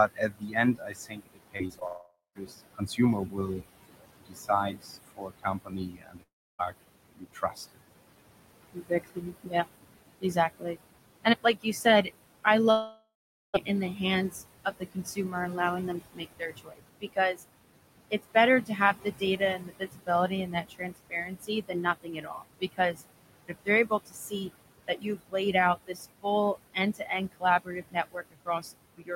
But at the end, I think it pays off because the consumer will decide for a company and a product you trust in. Exactly. Yeah, exactly. And like you said, I love it in the hands of the consumer and allowing them to make their choice because it's better to have the data and the visibility and that transparency than nothing at all. Because if they're able to see that you've laid out this full end to end collaborative network across your raw